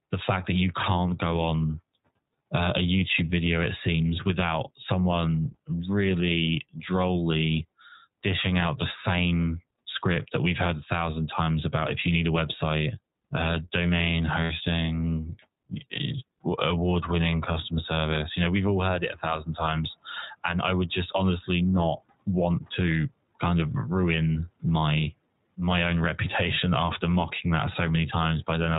the fact that you can't go on uh, a YouTube video it seems without someone really drolly dishing out the same script that we've heard a thousand times about if you need a website uh, domain hosting, award winning customer service. You know, we've all heard it a thousand times. And I would just honestly not want to kind of ruin my my own reputation after mocking that so many times by then